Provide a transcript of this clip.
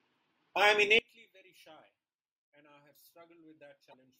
I am innately very shy, and I have struggled with that challenge